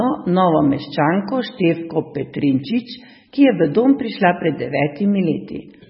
Novomeščanko Štefko Petrinčič, ki je v dom prišla pred devetimi leti.